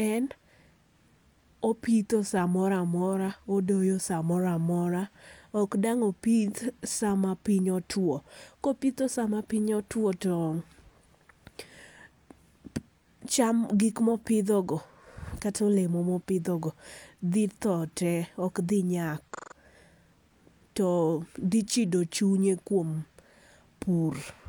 en opitho saa moro amora odoyo sa moro amora. Ok dang opith saa ma piny otwo. Ko opitho saa ma piny otwo to cham gik ma opidho go kata olemo ma opidho go dhi thoo tee to ok dhi nyak to dhi chido chunye kuom pur.